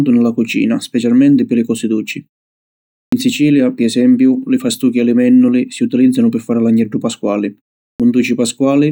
ni la cucina specialmenti pi li cosi duci. In Sicilia, pi esempiu, li fastuchi e li mennuli, si utilizzanu pi fari l’Agneddu Pasquali, un duci pasquali